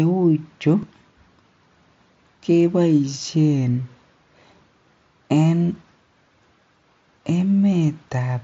cheuuchu keboisien en emeetab